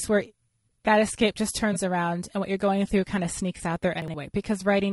where that escape just turns around, and what you're going through kind of sneaks out there anyway, because writing